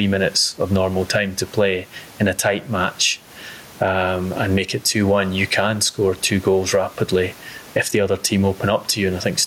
minutes of normal time to play in a tight match, um, and make it 2 1, you can score two goals rapidly if the other team open up to you. And I think